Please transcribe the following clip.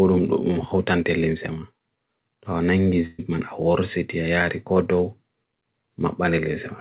ʀbūr ʀmʀhautan telim ʀmā ʀtaw nangizib man ʀwhore sit yaya rikodo ʀmak bale le ʀmā